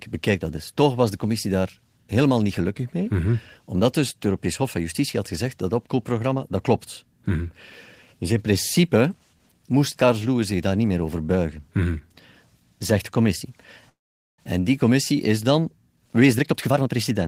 bekijk dat eens. Toch was de commissie daar helemaal niet gelukkig mee, mhm. omdat dus het Europees Hof van Justitie had gezegd dat opkoopprogramma, dat klopt. Dus in principe moest Karlsruhe zich daar niet meer over buigen, zegt de commissie. En die commissie is dan wees direct op het gevaar van de president